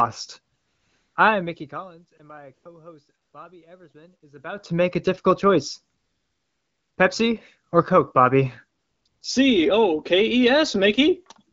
lost. I'm Mickey Collins, and my co host Bobby Eversman is about to make a difficult choice Pepsi or Coke, Bobby? C O K E S, Mickey.